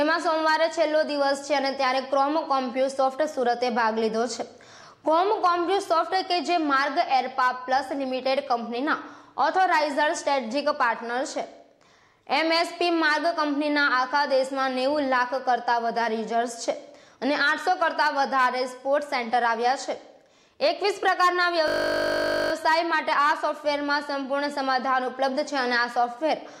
જેમાં સોમવારે છેલ્લો દિવસ છે અને ત્યારે ક્રોમ કોમ્પ્યુસોફ્ટ સુરતે ભાગ લીધો છે ક્રોમ કોમ્પ્યુસોફ્ટ કે જે માર્ગ એરપા પ્લસ લિમિટેડ કંપનીના ઓથોરાઇઝર સ્ટ્રેટેજિક પાર્ટનર છે એમએસપી માર્ગ કંપનીના આખા દેશમાં નેવું લાખ કરતાં વધારે યુઝર્સ છે અને આઠસો કરતાં વધારે સ્પોર્ટ્સ સેન્ટર આવ્યા છે એકવીસ પ્રકારના વ્યવસાય માટે આ સોફ્ટવેરમાં સંપૂર્ણ સમાધાન ઉપલબ્ધ છે અને આ સોફ્ટવેર